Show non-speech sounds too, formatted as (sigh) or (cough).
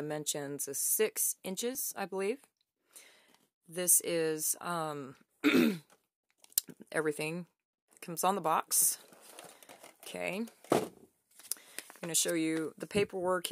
dimensions is 6 inches, I believe. This is um, (clears throat) everything. Comes on the box. Okay. I'm going to show you the paperwork